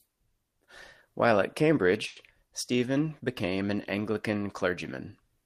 While at Cambridge, Stephen became an Anglican clergyman.